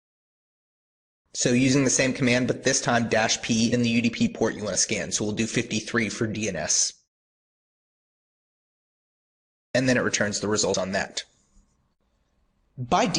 So using the same command, but this time dash P then the UDP port you want to scan. So we'll do 53 for DNS. And then it returns the results on that. By